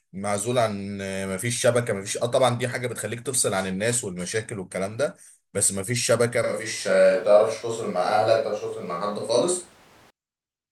معزول عن آه، ما فيش شبكة ما فيش اه طبعا دي حاجة بتخليك تفصل عن الناس والمشاكل والكلام ده بس ما فيش شبكة ما فيش آه، تعرفش توصل مع اهلك تعرفش توصل مع حد خالص